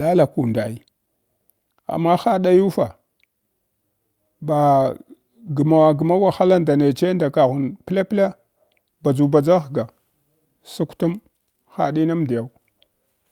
lala kundai amma hadayu fa ba gwawagma wahala nda neche nda kaghum plaple badʒubdʒa ghya sakurtam haɗina mdiyau